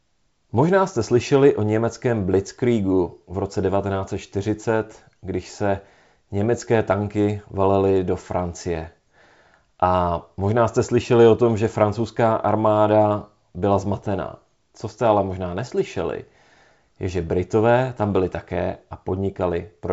Možná jste slyšeli o německém Blitzkriegu v roce 1940, když se německé tanky valely do Francie. A možná jste slyšeli o tom, že francouzská armáda byla zmatená. Co jste ale možná neslyšeli, je, že Britové tam byli také a podnikali